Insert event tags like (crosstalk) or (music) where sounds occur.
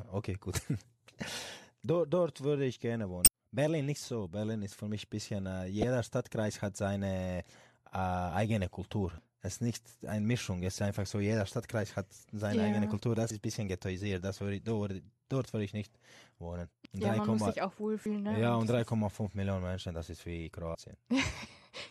okay, gut. (laughs) dort, dort würde ich gerne wohnen. Berlin nicht so. Berlin ist für mich ein bisschen, äh, jeder, jeder Stadtkreis hat seine äh, eigene Kultur. Es ist nicht eine Mischung, es ist einfach so, jeder Stadtkreis hat seine yeah. eigene Kultur, das ist ein bisschen getoisiert. das würde dort, dort würde ich nicht wohnen. ja, 3, man muss sich auch wohlfühlen, ne? Ja, und 3,5 Millionen Menschen, das ist wie Kroatien. (laughs)